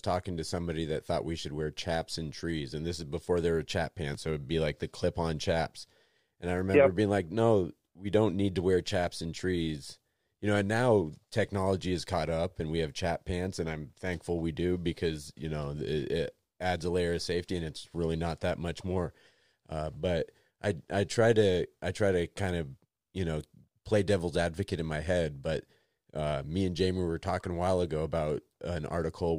talking to somebody that thought we should wear chaps in trees, and this is before there were chap pants, so it'd be like the clip-on chaps. And I remember yep. being like, "No, we don't need to wear chaps in trees." You know, and now technology is caught up, and we have chap pants, and I'm thankful we do because you know it, it adds a layer of safety, and it's really not that much more. Uh, but I I try to I try to kind of you know play devil's advocate in my head, but uh, me and Jamie were talking a while ago about an article